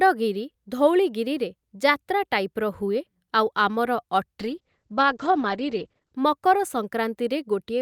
ଖଣ୍ଡଗିରି, ଧଉଳିଗିରିରେ ଯାତ୍ରା ଟାଇପ୍‌ର ହୁଏ ଆଉ ଆମର ଅଟ୍ରୀ, ବାଘମାରିରେ ମକର ସଂକ୍ରାନ୍ତିରେ ଗୋଟିଏ